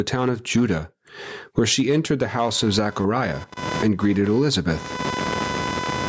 a town of Judah, where she entered the house of Zachariah and greeted Elizabeth.